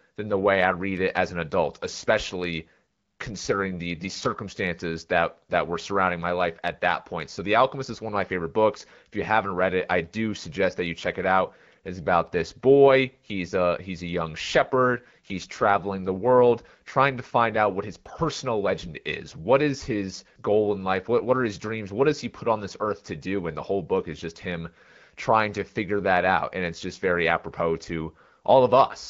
than the way I read it as an adult, especially considering the the circumstances that that were surrounding my life at that point. So The Alchemist is one of my favorite books. If you haven't read it, I do suggest that you check it out. It's about this boy. He's a he's a young shepherd. He's traveling the world trying to find out what his personal legend is. What is his goal in life? What what are his dreams? What does he put on this earth to do? And the whole book is just him trying to figure that out. And it's just very apropos to all of us.